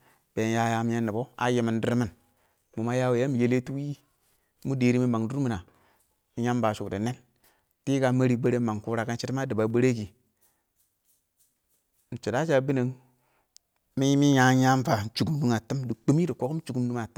ben ya yaam yɛ nɪbs a lang dɪrr mɪn mʊ maya mɪ yɛletu wɪɪn iɪngmʊ dɛrɪ mɪ mang dʊr mɪn na iɪng yamba shʊ dɪ nɛn tikə mari bwrrr iɪng mang kɪ shɪda sha binrn mɪmɪ yan yaana fan iɪng chukʊm nungi a tɪm dɪ kʊmɪ dɪ kɪɪnkɪɪn iɪng chunmɪn nungi a